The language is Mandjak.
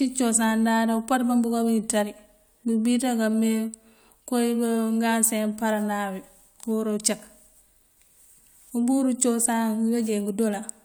cí cosan dáadan upaţ bambúka bikí nţari búbíiţa kama kowí ngë ansiyeŋ paranáa wí uwoorá ucak. Uburú cosan wíba jee udoola